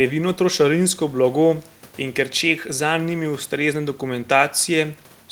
je vino trošarinsko blago in ker Čeh zanj ni imel ustrezne dokumentacije,